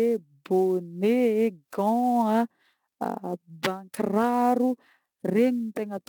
bonnet, gants, bas kiraro regny le atô